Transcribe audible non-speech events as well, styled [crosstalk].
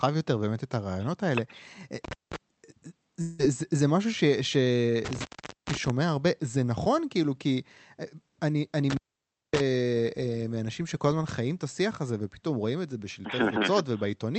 יותר באמת את הרעיונות האלה. זה, זה, זה, משהו ש, ש, שומע הרבה, זה נכון כאילו, כי אה, אני, אני שמאנשים אה, שכל הזמן חיים את השיח הזה ופתאום רואים את זה בשלטי [laughs] חוצות ובעיתונים,